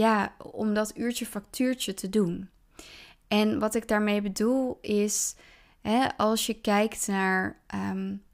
ja, om dat uurtje factuurtje te doen. En wat ik daarmee bedoel is, hè, als je kijkt naar ehm,